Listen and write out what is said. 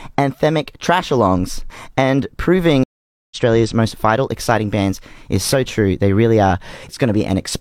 anthemic trash alongs and proving Australia's most vital, exciting bands is so true. They really are. It's going to be an